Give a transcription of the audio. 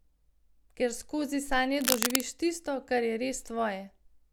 Ker skozi sanje doživiš tisto, kar je res tvoje.